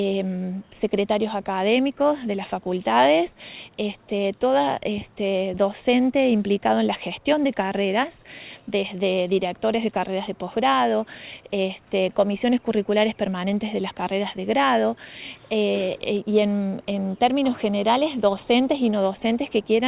em, secretarios académicos de las facultades, este, toda este, docente implicado en la gestión de carreras, desde directores de carreras de posgrado, este, comisiones curriculares permanentes de las carreras de grado, eh, y en, en términos generales, docentes y no docentes que quieran